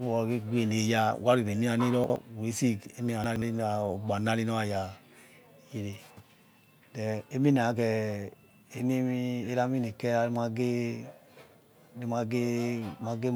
meneyai whora rese minaniro whora gbogba niri norar rayere then eminakhe enemi erami nikeri nimage mage